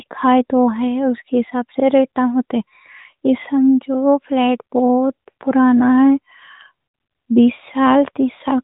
ایک ہے دو ہے، اس کے حساب سے ریٹ ہوتے یہ سمجھو فلیٹ بہت پرانا ہے، بیس سال تیس سال